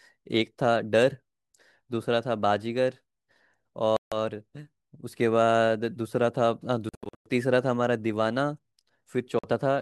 एक था डर दूसरा था बाजीगर और उसके बाद दूसरा था आ, दूसरा बोलो तीसरा था हमारा दीवाना फिर चौथा था